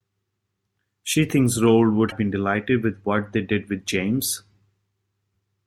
She thinks Roald would been delighted with what they did with James.